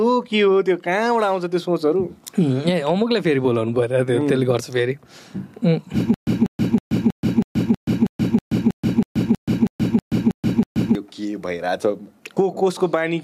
हो के हो त्यो कहाँबाट आउँछ त्यो सोचहरू ए अमुकलाई फेरि बोलाउनु पऱ्यो त्यो त्यसले गर्छ फेरि यो के भइरहेछ को कसको बानी